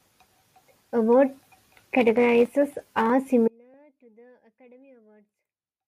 Award categories are similar